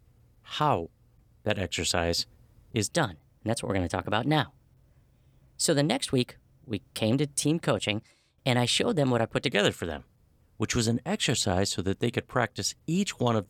how that exercise is done. And that's what we're going to talk about now. So the next week, we came to team coaching and I showed them what I put together for them, which was an exercise so that they could practice each one of